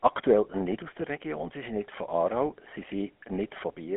aktuell nicht aus der Region. Sie sind nicht von Aarau, sie sind nicht von Biel